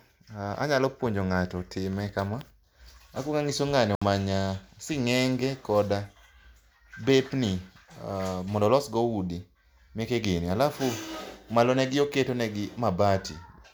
anyalo puonjo ng'ato otime kama. Akuongo anyiso ng'ani omany sing'enge kod bepni, mondo olos go udi meke gini, alafu malo negi oketonegi mabati